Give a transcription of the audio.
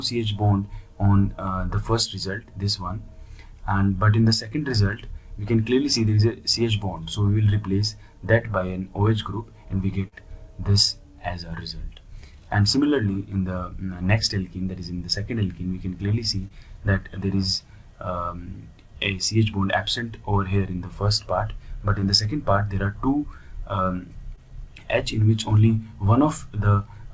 CH bond on uh, the first result this one and but in the second result we can clearly see there is a CH bond so we will replace that by an OH group and we get this as our result and similarly in the mm, next alkene that is in the second alkene we can clearly see that there is um, a CH bond absent over here in the first part but in the second part there are two um, H in which only one of the